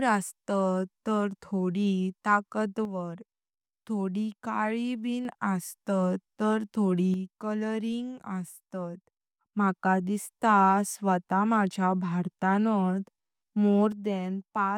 असतात तर थोडी ताकतवर। थोडी काली ब असतात तर थोडी कोलोरिंग असतात। मका दिसता स्वता मझ्या भारतत्नात मोर थान पाच